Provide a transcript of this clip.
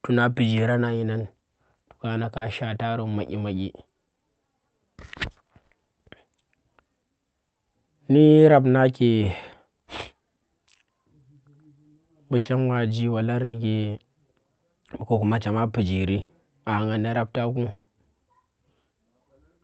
tuna pijirang inan tokana ka shwataro madyi madyi nde rab nake mbu chem waji balar ndike ko kuma chema pijiri aa nga ni rabta ku,